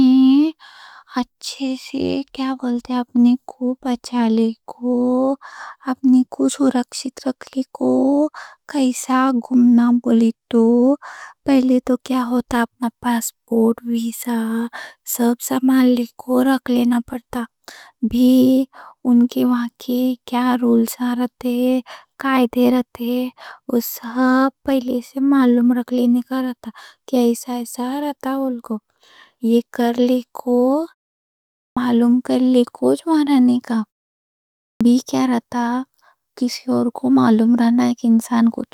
میں اچھے سے بولے تو اپنے کو بچا لے کو، اپنے کو سُرکشت رکھ لے کو، کیسا گھومنا بولی تو پہلے تو اپنا پاسپورٹ، ویزا، سب سامان سنبھال کے رکھ لینا پڑتا۔ ان کے وہاں کے کیا رولز ہوتے، قاعدے راتے، وہ سب پہلے سے معلوم رکھ لینے کا رہتا۔ جو ایسا ایسا ہوتا وہ کو یہ کر لے کو، معلوم کر لے کو رہتا۔ کسی اور کو معلوم رہنا، ایک انسان کو